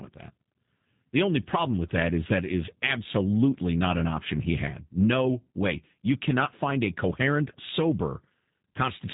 with that. The only problem with that is that is absolutely not an option he had. No way. You cannot find a coherent, sober constitutional